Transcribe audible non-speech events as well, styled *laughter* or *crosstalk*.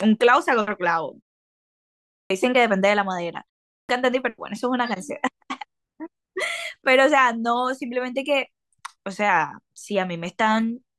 un clavo saca otro clavo. dicen que depende de la madera. Nunca entendí, pero bueno, eso es una canción. *laughs* Pero, o sea, no, simplemente que o sea, si a mí me están